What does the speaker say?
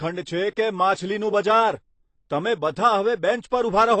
છે કે માછલીનું બજાર? તમે બધા હવે બેન્ચ પર ઊભા રહો!